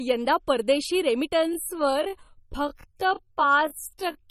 यंदा परदेशी रेमिटन्सवर फक्त पाच टक्के